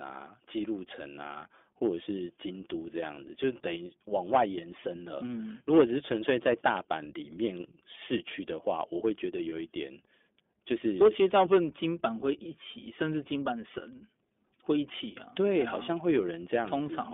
啊、记录城啊，或者是京都这样子，就是等于往外延伸了。嗯，如果只是纯粹在大阪里面市区的话，我会觉得有一点就是，我其实大部分金板会一起，甚至金板神。会一起啊？对，好像会有人这样。通常